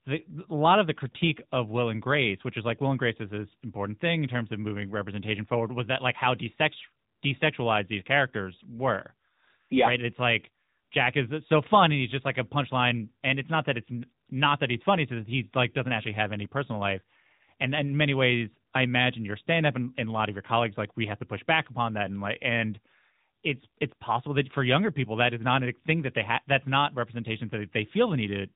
the, a lot of the critique of Will and Grace, which is like Will and Grace is this important thing in terms of moving representation forward, was that like how desex- desexualized these characters were. Yeah. Right? It's like Jack is so fun and he's just like a punchline. And it's not that it's n- not that he's funny, it's that he's like doesn't actually have any personal life and in many ways, I imagine your stand up and, and, a lot of your colleagues like we have to push back upon that, and like and it's it's possible that for younger people that is not a thing that they have. That's not representation that they feel the need to